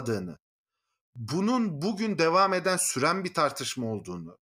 bunun bugün devam eden süren bir tartışma olduğunu,